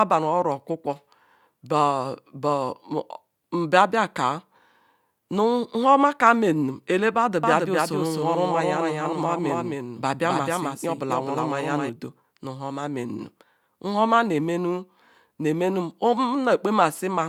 oro okwukwo mbiabeka nu humo ka mznum elebeda zoeum bia woeumaya nu homa menum babia mazi worumeya hu ado nu horra menum nhaoma nu merum mmkpeman